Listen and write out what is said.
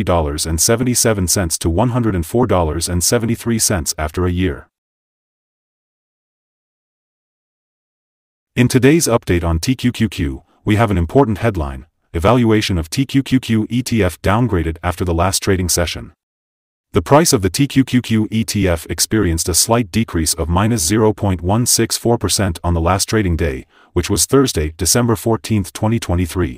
$73.77 to $104.73 after a year. In today's update on TQQQ, we have an important headline, Evaluation of TQQQ ETF downgraded after the last trading session. The price of the TQQQ ETF experienced a slight decrease of minus 0.164% on the last trading day, which was Thursday, December 14, 2023.